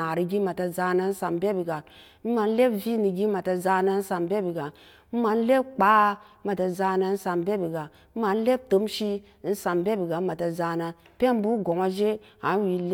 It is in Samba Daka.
ree gin ma tee sa men e ban lap veen e gin e ban lep paa e ma tee janen e sam bebi ga e ban lee team see e teja nen pen bu gon jee an